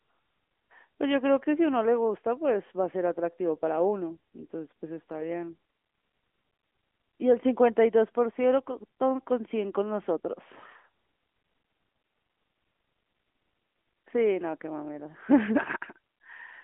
Pues yo creo que si uno le gusta, pues va a ser atractivo para uno. Entonces, pues está bien. Y el 52% con, con 100 con nosotros. Sí, no, qué mamera.